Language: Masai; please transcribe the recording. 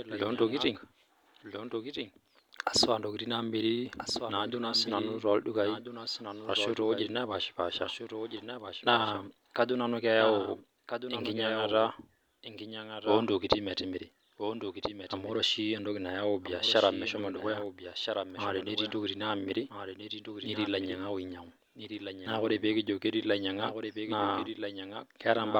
elainyiangak loo ntokitin hasua entokitin naamiri too ildukai ashu too wuejitin napashipasha naa kajo nanu keyau enkinyiangata oo ntokitin metimiri amu ore oshi entoki nayau biashara mehomo dukuya naa tenetii entokitin naamiri netii elainyiangak oinyiangu naa oree pee kijo ketii lainyiangak naa